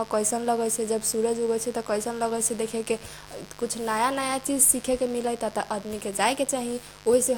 कैसन लगैसै जब सूर्य उगैसै त कैसन लगैसै देखेके कुछ नयाँ नयाँ चीज सिखेके मिलैतात अदमी के जाएके चाही त उहेसे